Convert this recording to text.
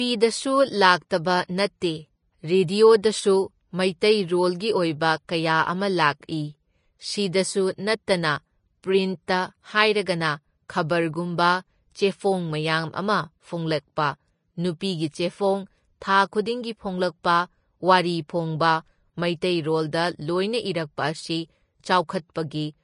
ꯇꯤꯕꯤꯗꯁꯨ ꯂꯥꯛꯇꯕ ꯅꯠꯇꯦ ꯔꯦꯗꯤꯌꯣꯁꯗꯁꯨ ꯃꯩꯇꯩꯔꯣꯜꯒꯤ ꯑꯣꯏꯕ ꯀꯌꯥ ꯑꯃ ꯂꯥꯛꯢ, ꯁꯤꯗꯁꯨ ꯅꯠꯇꯅ ꯄ꯭ꯔꯤꯟꯠꯇ ꯍꯥꯏꯔꯒꯅ ꯈꯕꯔꯒꯨꯝꯕ ꯆꯦꯐꯣꯡ ꯃꯌꯥꯝ ꯑꯃ ꯐꯣꯡꯂꯛꯄ, ꯅꯨꯄꯤꯒꯤ ꯆꯦꯐꯣꯡ ꯊꯥ ꯈꯨꯗꯤꯡꯒꯤ ꯐꯣꯡꯂꯛꯄ, ꯋꯥꯔꯤ ꯐꯣꯡꯕ ꯃꯩꯇꯩꯔꯣꯜꯗ ꯂꯣꯏꯅ ꯏꯔꯛꯄ ꯑꯁꯤ ꯆꯥꯎꯈꯠꯄꯒꯤ